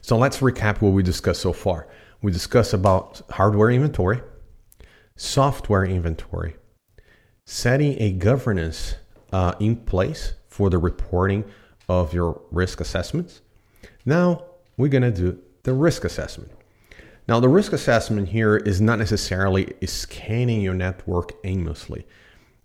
So let's recap what we discussed so far. We discussed about hardware inventory, software inventory, setting a governance uh, in place for the reporting of your risk assessments. Now we're going to do the risk assessment. Now, the risk assessment here is not necessarily scanning your network aimlessly.